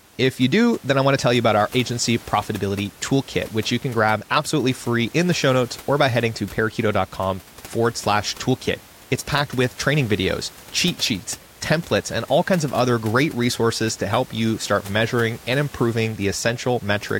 If you do, then I want to tell you about our agency profitability toolkit, which you can grab absolutely free in the show notes or by heading to parakeeto.com forward slash toolkit. It's packed with training videos, cheat sheets, templates, and all kinds of other great resources to help you start measuring and improving the essential metrics